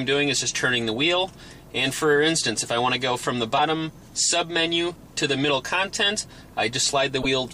doing is just turning the wheel. And for instance, if I want to go from the bottom submenu to the middle content, I just slide the wheel